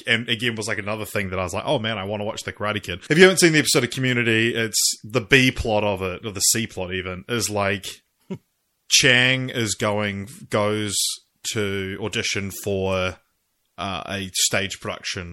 and again was like another thing that I was like, oh man, I want to watch The Karate Kid. If you haven't seen the episode of Community, it's the B plot of it, or the C plot even, is like Chang is going goes to audition for uh, a stage production